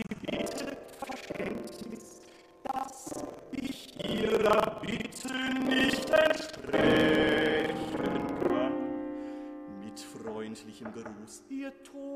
bitte Verständnis, dass ich Ihrer Bitte nicht entsprechen kann. Mit freundlichem Gruß, Ihr